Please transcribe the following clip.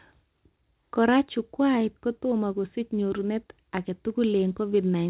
Kora, chukwait kotomo kosich nyorunet aketugul eng Covid-19